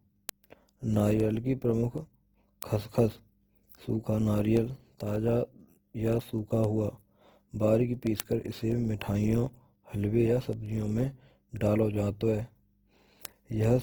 Nariyal ki pramukh khaskhas: sukha nariyal, taaja nariyal, bareek piskar isee mithaiyo ya sabji ya halwo mai dala jato hay. Yhah